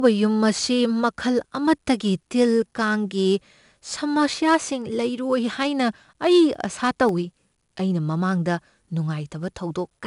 ꯌꯨꯝ ꯑꯁꯤ ꯃꯈꯜ ꯑꯃꯇꯒꯤ ꯇꯤꯜ ꯀꯥꯡꯒꯤ ꯁꯃꯁ꯭ꯌꯥꯁꯤꯡ ꯂꯩꯔꯣꯏ ꯍꯥꯏꯅ ꯑꯩ ꯑꯥꯁꯥ ꯇꯧꯏ, ꯑꯩꯅ ꯃꯃꯥꯡꯗ ꯅꯨꯡꯉꯥꯏꯇꯕ ꯊꯧꯗꯣꯛ